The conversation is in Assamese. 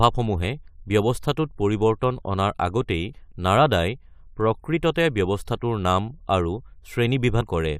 প্ৰভাৱসমূহে ব্যৱস্থাটোত পৰিৱৰ্তন অনাৰ আগতেই নাৰাদাই প্ৰকৃততে ব্যৱস্থাটোৰ নাম আৰু শ্ৰেণীবিভাজন কৰে।